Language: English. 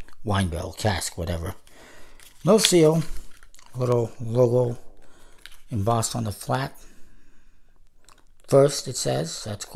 wine barrel cask whatever no seal little logo embossed on the flat first it says that's